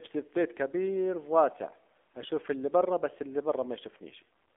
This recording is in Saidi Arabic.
نفسي في بيت كبيير وواسع، أشوف الي بره بس الي بره ميشوفنيشي